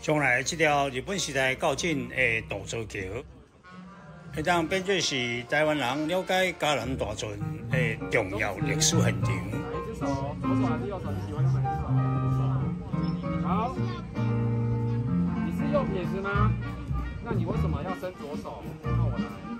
将来这条日本时代构建的渡槽桥，会当变作是台湾人了解嘉南大圳的重要历史现场。好。你是右撇子吗？那你为什么要伸左手？那我